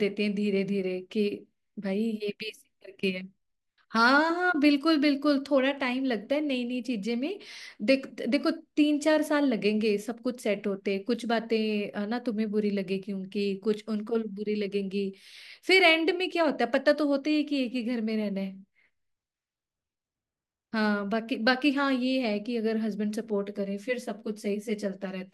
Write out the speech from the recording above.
देते हैं धीरे धीरे कि भाई ये भी इसी करके है हाँ हाँ बिल्कुल बिल्कुल थोड़ा टाइम लगता है नई नई चीजें में देख देखो तीन चार साल लगेंगे सब कुछ सेट होते कुछ बातें है ना तुम्हें बुरी लगेगी उनकी कुछ उनको बुरी लगेंगी फिर एंड में क्या होता है पता तो होता ही है कि एक ही घर में रहना है हाँ बाकी बाकी हाँ ये है कि अगर हस्बैंड सपोर्ट करे फिर सब कुछ सही से चलता रहता